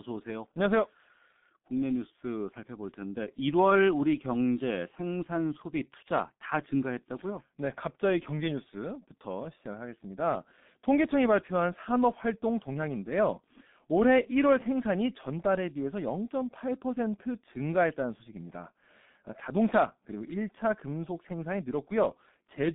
어서 오세요. 안녕하세요. 국내 뉴스 살펴볼 텐데 1월 우리 경제 생산 소비 투자 다 증가했다고요? 네, 갑자기 경제 뉴스부터 시작을 하겠습니다. 통계청이 발표한 산업 활동 동향인데요. 올해 1월 생산이 전달에 비해서 0.8% 증가했다는 소식입니다. 아, 자동차 그리고 1차 금속 생산이 늘었고요.